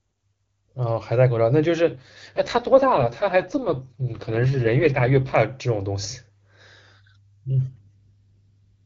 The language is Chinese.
啊，还戴口罩，那就是，哎，他多大了？他还这么，嗯，可能是人越大越怕这种东西。嗯